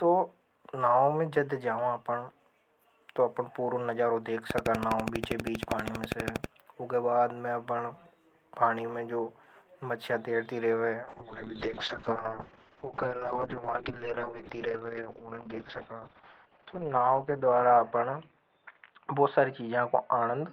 तो नाव में जद जाओं अपन तो अपन पूरु नजारों देख सका नाव बीचे बीच पानी में से उके बाद में अपन पानी में जो मच्चा तेरती रहे हैं उने भी देख सका ऊके अलावा जो वहा की तो नाव के द्वारा अपन। नाव के द्वारा आपना बहुत सारी चीज़ां को आनंद